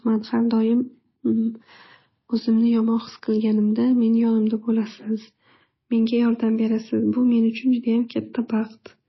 rahmat har doim o'zimni yomon his qilganimda meni yonimda bo'lasiz, menga yordam berasiz. Bu men uchun judayam katta baxt.